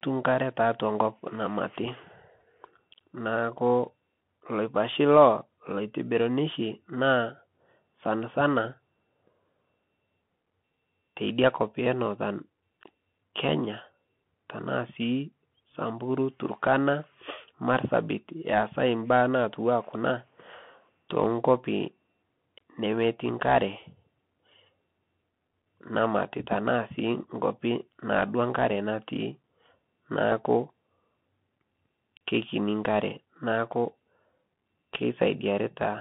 nkaree taatua nkop namatii. Naaku laipashii loo loitibirunii shi sansanaa teidia kop ee nothern Kenya tanaa sii samburu turkana marsabit eesai mbaa natuwaa kunaa tooh nkopii nemetii nkaree namati tanaa sii nkopii naadua nkaree natii naaku keikinii nkaree naaku keisaidiaritaa